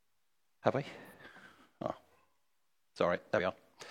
Have I? Sorry, there we are.